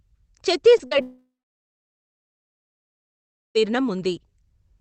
ఛత్తీస్గఢ్లో విస్తీర్ణం ఉంది.